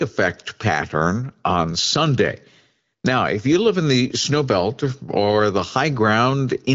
effect pattern on Sunday. Now, if you live in the snowbelt or the high ground